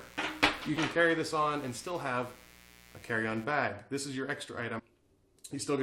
you can carry this on and still have a carry-on bag. This is your extra item. You still get